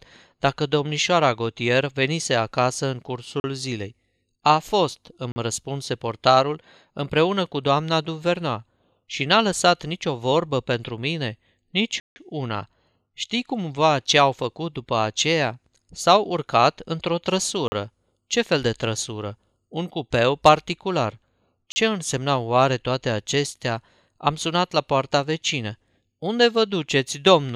dacă domnișoara Gotier venise acasă în cursul zilei. A fost, îmi răspunse portarul, împreună cu doamna Duverna, și n-a lăsat nicio vorbă pentru mine, nici una. Știi cumva ce au făcut după aceea? S-au urcat într-o trăsură. Ce fel de trăsură? Un cupeu particular. Ce însemnau oare toate acestea? Am sunat la poarta vecină. Unde vă duceți, domnule?"